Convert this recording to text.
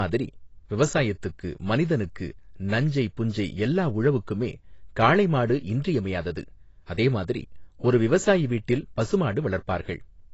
அதேமாதிரி விவசாயத்துக்கு மனிதனுக்கு நஞ்சை புஞ்சை எல்லா உழவுக்குமே காளைமாடு இன்றியமையாதது அதேமாதிரி ஒரு விவசாயி வீட்டில் பசுமாடு வளர்ப்பார்கள்